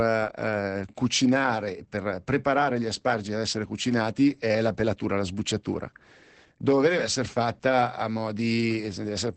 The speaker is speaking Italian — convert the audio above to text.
eh, cucinare, per preparare gli asparagi ad essere cucinati è la pelatura, la sbucciatura dove deve essere fatta a modi, deve essere